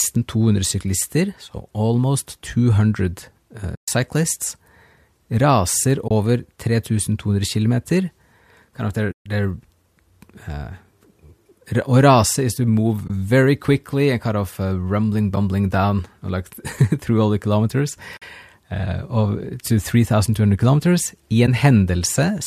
Nesten 200 syklister, så so almost 200 uh, eh, cyclists, raser over 3200 km, kind of they're... their uh, å rase is to move very quickly and kind of uh, rumbling, bumbling down like through all the kilometers uh, to 3200 kilometers i en hendelse